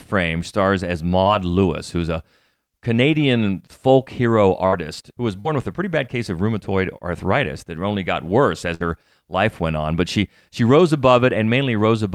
frame, stars as Maud Lewis, who's a Canadian folk hero artist who was born with a pretty bad case of rheumatoid arthritis that only got worse as her life went on. But she, she rose above it and mainly rose